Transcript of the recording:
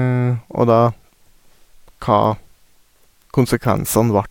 Og da hva konsekvensene